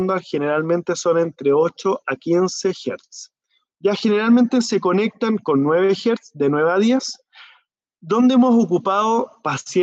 generalmente son entre 8 a 15 Hz. Ya generalmente se conectan con 9 Hz de 9 a 10 donde hemos ocupado